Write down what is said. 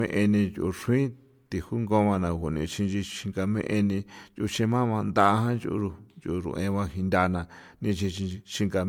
tjui ujunga na xin nchi xin gaa mee nii ruxema nthajua yuu rueba ntha na nii xinxin xin ngaa